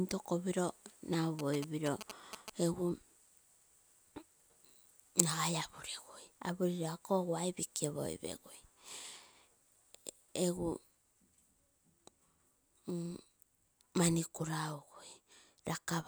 into kopiro nau koi piroo eguu nagai apulegui. Apunito ako oguai piki opopoi pegui. Egu mani kulaugui